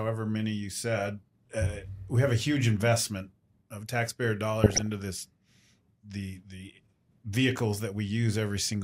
however many you said, uh, we have a huge investment of taxpayer dollars into this the the vehicles that we use every single